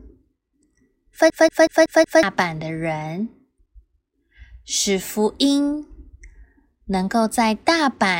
分阪的人，使福音能够在大阪